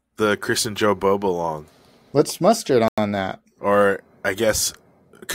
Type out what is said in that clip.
the Chris and Joe Bobalong. Let's mustard on that. Or I guess